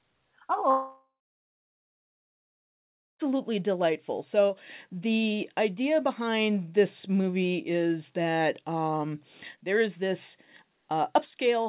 Oh, absolutely delightful. So the idea behind this movie is that um, there is this uh, upscale